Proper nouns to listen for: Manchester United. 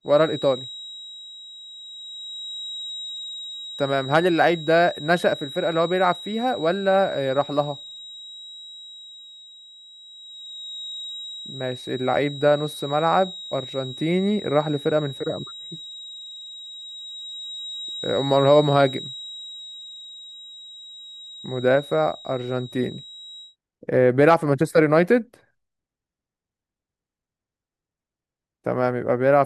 ورا الايطالي تمام هل اللعيب ده نشأ في الفرقة اللي هو بيلعب فيها ولا آه، راح لها ماشي اللعيب ده نص ملعب ارجنتيني راح لفرقة من فرق امال هو مهاجم مدافع ارجنتيني آه، بيلعب في مانشستر يونايتد تمام يبقى بيلعب